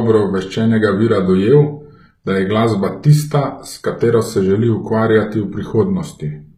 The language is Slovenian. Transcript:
dobro obveščenega vira dojel, da je glasba tista, s katero se želi ukvarjati v prihodnosti.